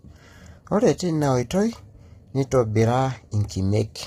ore teina oitoi nitobira inkimek.